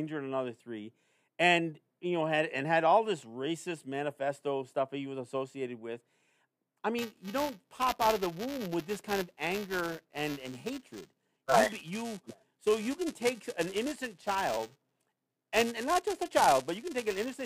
injured another three, and you know had and had all this racist manifesto stuff that he was associated with. I mean, you don't pop out of the womb with this kind of anger and and hatred. Right. You, you so you can take an innocent child, and and not just a child, but you can take an innocent